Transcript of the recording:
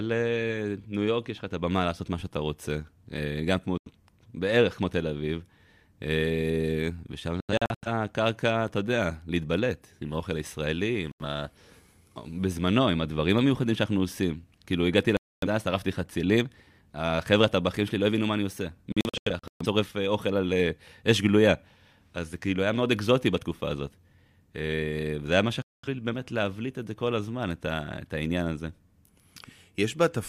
אה, ניו יורק יש לך את הבמה לעשות מה שאתה רוצה, אה, גם כמו, בערך כמו תל אביב. ושם זה היה אחלה קרקע, אתה יודע, להתבלט, עם האוכל הישראלי, עם ה... בזמנו, עם הדברים המיוחדים שאנחנו עושים. כאילו, הגעתי למסעדה, שרפתי חצילים, החבר'ה הטבחים שלי לא הבינו מה אני עושה. מי מבשל ככה? מי שורף אה, אוכל על אה, אש גלויה? אז זה כאילו היה מאוד אקזוטי בתקופה הזאת. אה, וזה היה מה שחשוב לי באמת להבליט את זה כל הזמן, את, ה, את העניין הזה. יש בתפ...